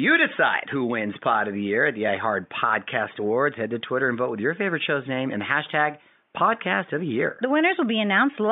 you decide who wins Pod of the Year at the iHeart Podcast Awards. Head to Twitter and vote with your favorite show's name and the hashtag Podcast of the Year. The winners will be announced